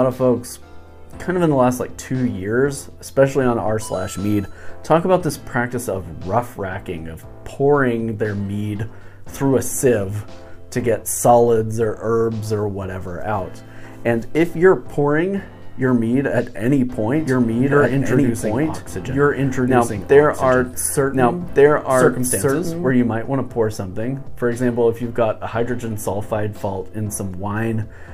of folks kind of in the last like two years, especially on r slash mead, talk about this practice of rough racking, of pouring their mead through a sieve to get solids or herbs or whatever out. And if you're pouring your mead at any point, you're introducing oxygen. Now, there are certain circumstances where you might want to pour something. For example, if you've got a hydrogen sulfide fault in some wine,